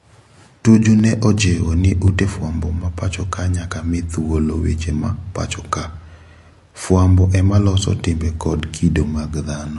Tuju ne ojiwo ni ute fwambo ma pacho ka nyaka mi thuolo weche ma pacho ka. Fwambo ema loso timbe kod kido mag dhano.